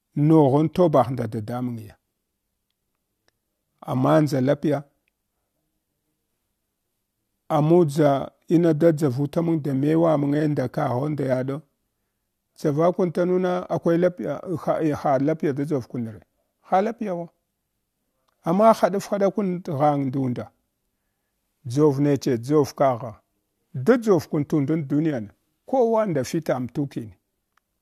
noghan tobagh nda dadamanya amandʒa lapiya amudʒa ina da dʒavutamang da mtuwa mange nda kagho nda yaɗo dʒavakum tanu na akwai lapiya aha ha lapiya da dʒar kun re ha lapiy wa amma haɗafa haɗa kun t’ ghang ndunda dʒavneche dʒar kagha da dʒor kun tundan duniya na kowa nda fita mtukin